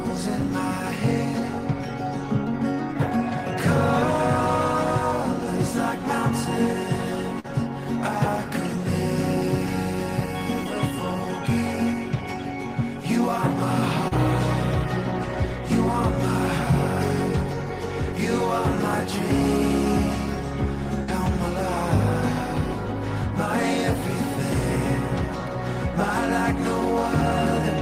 my dream come alive, my everything, like no other.